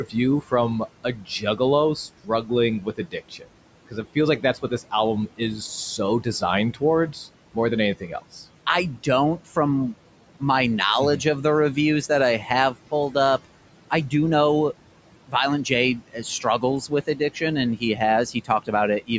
review from a juggalo struggling with addiction because it feels like that's what this album is so designed towards more than anything else. I don't from my mm-hmm. knowledge mm-hmm. of the reviews that I have pulled up, I do know Violent J uh, struggles with addiction, and he has. He talked about it